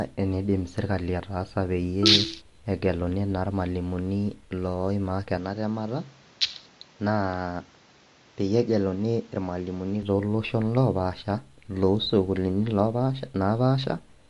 eneidim serkali ataasa peyie egeluni na irmalimulini loimarj enatemata na peyie egeluni irmalimulini toloshon opaasha losukulini napaasha